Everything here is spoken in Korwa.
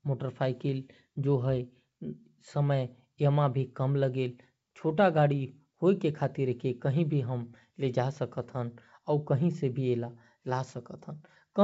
कहीं भी येला ले जा सकत ही और ला सकत ही।